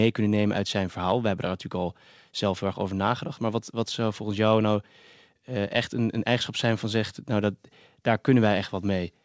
kunnen nemen uit zijn verhaal? We hebben daar natuurlijk al zelf erg over nagedacht. Maar wat, wat zou volgens jou nou eh, echt een, een eigenschap zijn van zegt, nou dat, daar kunnen wij echt wat mee.